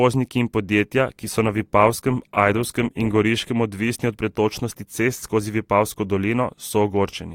in podjetja, ki so na Vipavskem, Ajdovskem in Goriškem odvisni od pretočnosti cest skozi Vipavsko dolino, so ogorčeni.